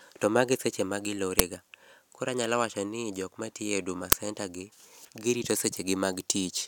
to mago e seche ma gilorega. Koro anyalo wacho ni jok matiyo e Huduma Centre gi, girito sechegi mag tich,